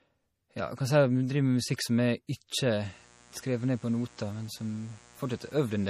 Ja, du kan si at vi driver med musikk som er ikke skrevet ned på noter, men som fortsatt er øvd en